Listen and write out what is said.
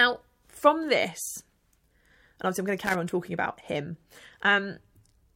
Now, from this, and obviously I'm going to carry on talking about him, um,